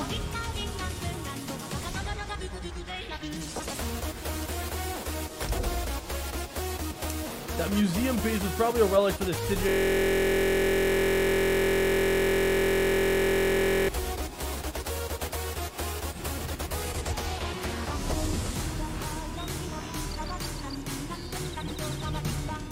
that museum piece was probably a relic for the Sidic